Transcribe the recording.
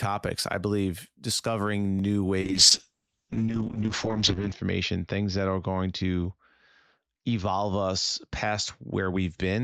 topics. I believe discovering new ways, new new forms of information, things that are going to evolve us past where we've been,